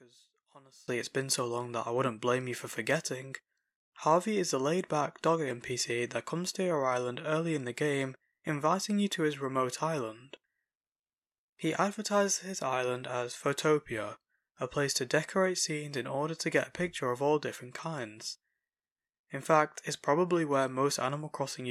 because honestly it's been so long that I wouldn't blame you for forgetting, Harvey is a laid back dog NPC that comes to your island early in the game, inviting you to his remote island. He advertises his island as Photopia, a place to decorate scenes in order to get a picture of all different kinds. In fact, it's probably where most Animal Crossing